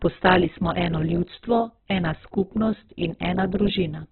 Postali smo eno ljudstvo, ena skupnost in ena družina.